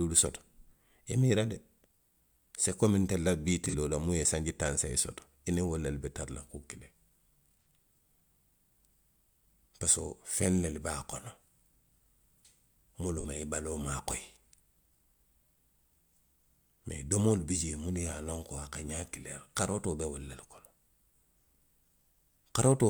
luulu soto, i miira de. se komi ntelu la bii tiloo la muŋ ye sanji taw seyi soto. aniŋ wolu le be tara la kuu kiliŋ. Parisiko feŋ nelu be a kono minnu maŋ i baloolu maakoyi. Mee domoolu bi jee munnu ye a loŋ ko a ka ňaa kileeri, karootoo be wolu le kono. karootoo